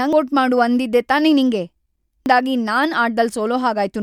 ನಂಗ್ ಸಪೋರ್ಟ್‌ ಮಾಡು ಅಂದಿದ್ದೆ ತಾನೇ ‌ನಿಂಗೆ! ನಿನ್ನಿಂದಾಗಿ ನಾನ್ ಆಟ್ದಲ್ ಸೋಲೋ ಹಾಗಾಯ್ತು‌